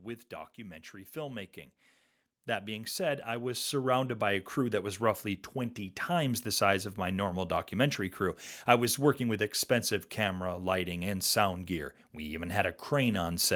with documentary filmmaking. That being said, I was surrounded by a crew that was roughly 20 times the size of my normal documentary crew. I was working with expensive camera, lighting, and sound gear. We even had a crane on